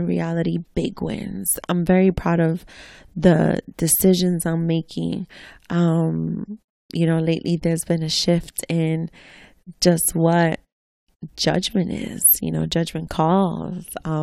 reality big wins. I'm very proud of the decisions I'm making. Um, you know, lately there's been a shift in just what judgment is, you know, judgment calls.